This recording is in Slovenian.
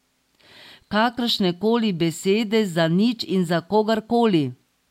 Kakršnekoli besede, za nič in za kogarkoli.